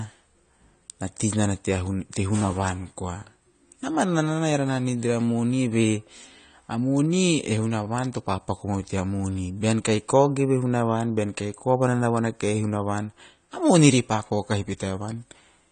na tei nana te hunavan koa, na mana nana eara na nid re a moni evehe a moni e hunavan topa re a moni evehe a moni e hunavan topa paku mau tea moni, bean kao geve a hunavan bean kao va nanaona kahi e hunavan topa paku mau tea moni, bean kao geve e hunavan bean kai va nanaona kahi e hunavan a money re pa kaokahi pete a van